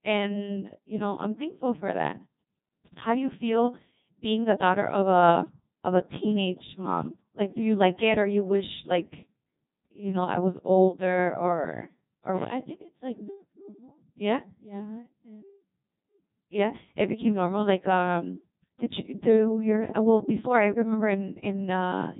and you know I'm thankful for that. How do you feel being the daughter of a of a teenage mom? Like, do you like it, or you wish like you know I was older or or I, what? I think it's like no- normal. Yeah. Yeah, and yeah, it became normal. Like um, did you do your well before I remember in in uh,